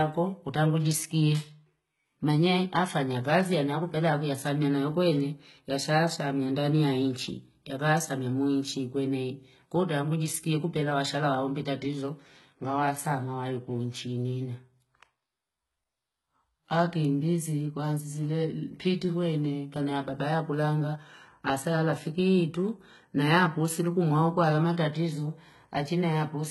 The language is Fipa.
kutangu jisikia. Manye afanya kazi ya nia kupela kuyasamia nayo kwenye. Yashalashamia ndani ya inchi. Yashalashamia mu inchi kwenye. Kutangu jisikia kupela washalawahombi tatizo. Nga wasaama wayu kuminchi inina. Aki ndizi kwanzi zile piti kwenye. Kani ya baba ya kulanga Asala fikitu. Na ya pusu luku mwaku alamata tizo. Achina ya pusu